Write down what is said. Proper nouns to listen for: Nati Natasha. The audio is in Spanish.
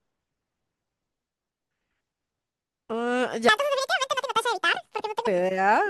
ah, ya, entonces definitivamente Nati Natasha evitar, porque no tengo idea.